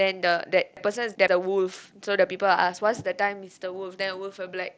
then the that that person is the wolf so the people will ask what's the time mister wolf then the wolf will be like